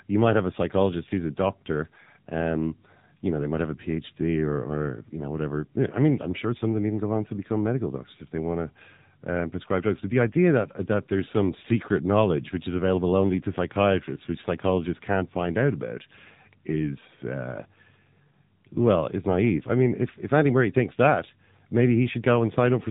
You might have a psychologist who's a doctor. Um, you know, they might have a PhD or, or you know, whatever. I mean, I'm sure some of them even go on to become medical doctors if they want to. Um, prescribe drugs, but the idea that that there's some secret knowledge which is available only to psychiatrists, which psychologists can't find out about, is uh, well, is naive. I mean, if if Andy Murray thinks that, maybe he should go and sign up for